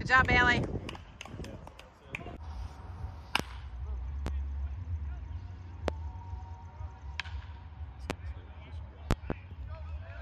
job, Bailey.